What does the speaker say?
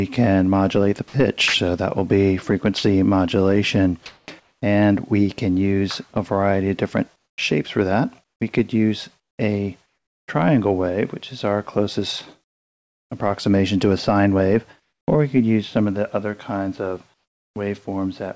can modulate the pitch. So that will be frequency modulation. And we can use a variety of different shapes for that. We could use a triangle wave, which is our closest approximation to a sine wave, or we could use some of the other kinds of waveforms that